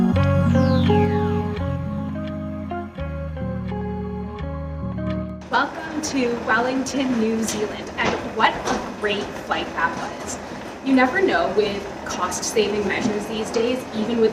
to Wellington, New Zealand, and what a great flight that was. You never know with cost-saving measures these days, even with